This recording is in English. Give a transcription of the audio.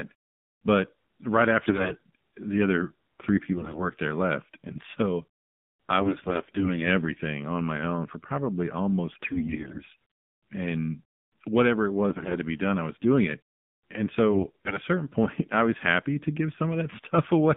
But right after that, the other three people that worked there left. And so I was left doing everything on my own for probably almost two years. And whatever it was that had to be done, I was doing it. And so at a certain point, I was happy to give some of that stuff away,